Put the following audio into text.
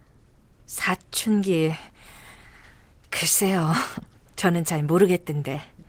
사춘기 글쎄요. 저는 잘 모르겠던데.